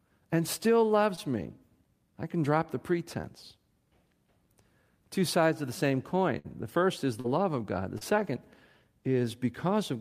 and still loves me, I can drop the pretense. Two sides of the same coin. The first is the love of God, the second is because of